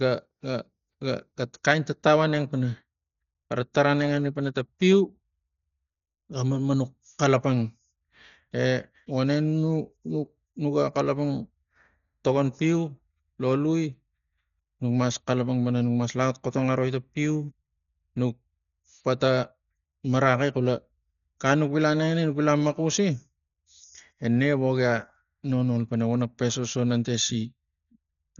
Ga- ga- ga- ga kain tatau aneng pana xara tarai anengani pana tang piu ga manmanux xalapang e voneng nu- nu nuga xalapang togon piu lo lui nuk mas xalapang pana nukmas loxotxotong aroi tang piu. Nuk mas xalapang pana nukmas laxotxotong avoi tang piu. Nuk pata maraki xula gan nuk vilanengi nuk vilamxausi e ne vogia nonol pana vonak pe sosonen te si